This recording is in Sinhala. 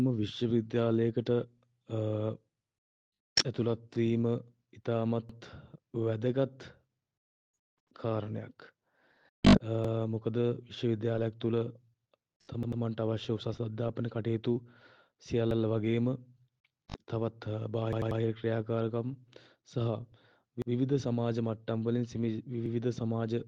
විශ්ව විද්‍යාලයකට ඇතුළත් වීම ඉතාමත් වැදගත් කාරණයක්. මොකද විශ්ව විද්‍යාලයක් තුළ තමන්ට අවශ්‍ය උසස් අධ්‍යාපන කටයුතු සියල්ල වගේම තවත් බාහිර ක්‍රියාකාරකම් සහ විවිධ සමාජ මට්ටම් වලින් විවිධ සමාජ